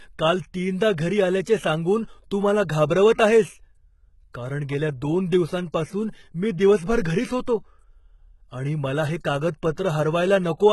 काल तीनदा घरी आल्याचे सांगून तू मला घाबरवत आहेस, कारण गेल्या दोन दिवसांपासून मी दिवसभर घरीच होतो आणि मला हे कागदपत्र हरवायला नको